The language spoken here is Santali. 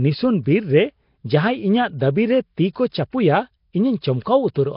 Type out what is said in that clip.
ᱱᱤᱥᱩᱱ ᱵᱤᱨ ᱨᱮ ᱡᱟᱦᱟᱸᱭ ᱤᱧᱟᱹᱜ ᱫᱟᱹᱵᱤᱨᱮ ᱛᱤ ᱠᱚ ᱪᱟᱯᱚᱭᱟ ᱤᱧᱤᱧ ᱪᱚᱢᱠᱟᱣ ᱩᱛᱟᱹᱨᱚᱜᱼᱟ